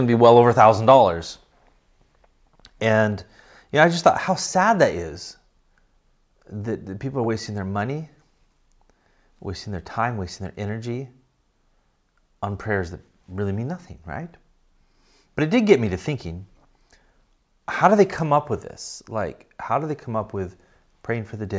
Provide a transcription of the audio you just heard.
going to be well over $1,000. And, you know, I just thought how sad that is that, that people are wasting their money, wasting their time, wasting their energy on prayers that really mean nothing, right? But it did get me to thinking how do they come up with this? Like, how do they come up with praying for the